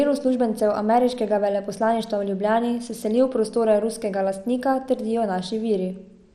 Del uslužbencev ameriškega veleposlaništva v Ljubljani se seli v prostore ruskega lastnika, trdijo naši viri.